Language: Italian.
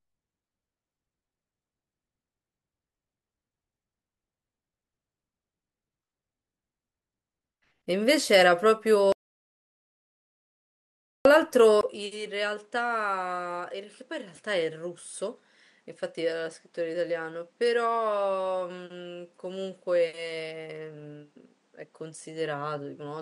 E invece era proprio l'altro in realtà, che poi in realtà è russo, infatti era scrittore italiano, però mh, comunque mh, è considerato, dico, una